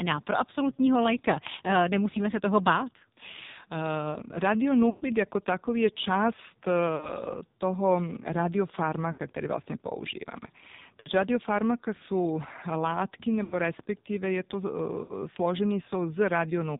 pro absolutního lajka? Eh, nemusíme se toho bát? Eh, Radionuklid jako takový je část toho radiofarmaka, který vlastně používáme. Takže radiofarmaka jsou látky, nebo respektive je to složený jsou z radionuklidu,